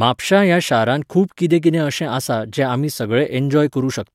म्हापश्यां ह्या शारांत खूब कितें कितें अशें आसा जें आमी सगळे इन्जॉय करूं शकतात.